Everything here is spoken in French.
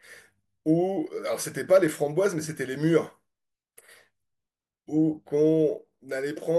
où, alors c'était pas les framboises, mais c'était les mûres, où qu'on allait prendre